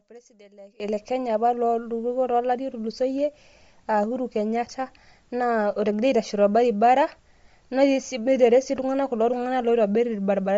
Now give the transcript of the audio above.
orpredident le Kenya otupukuo apa tolarin otulusoyie aa Uhuru Kenyatta naa egira aitasho torbaribara. neboitare kulo tunganak oitobir irbarabarani